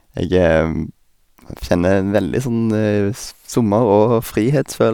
Jeg kjenner veldig sånn sf sommer- og frihetsfølelse